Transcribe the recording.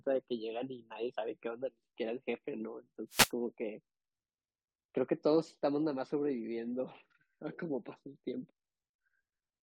de que llegan y nadie sabe qué onda, ni siquiera el jefe, ¿no? Entonces como que creo que todos estamos nada más sobreviviendo a cómo pasa el tiempo.